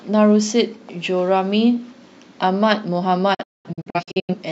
Nurrasyid Juraimi Ahmad Mohamed Ibrahim